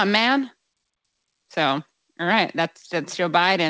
on, man. So, all right, that's that's Joe Biden